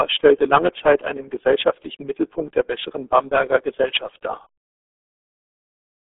stellte lange Zeit einen gesellschaftlichen Mittelpunkt der „besseren“ Bamberger Gesellschaft dar.